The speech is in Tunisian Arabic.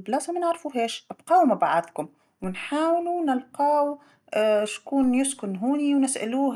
ما نعرفوهاش، بقاو مع بعضكم ونحاولو نلقاو شكون يسكن هوني ونسألوه